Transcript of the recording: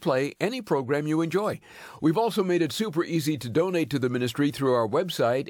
replay any program you enjoy. We've also made it super easy to donate to the ministry through our website